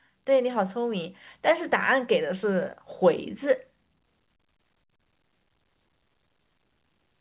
对，你好聪明，但是答案给的是回字。